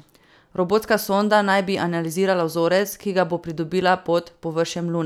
Robotska sonda naj bi analizirala vzorec, ki ga bo pridobila pod površjem